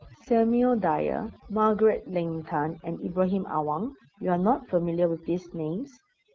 Samuel Dyer Margaret Leng Tan and Ibrahim Awang YOU Are not familiar with These Names